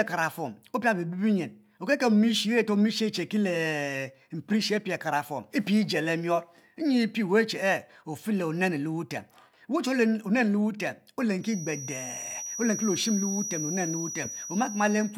akarfuom opia be be binyin okel kel mom eshe epie je le mior nyi pie weh e'che e ofe le onenu le wutem weh che ori le onenu le wutem olenki gbebe olenki le oshim le onenu le wutem omaki ma le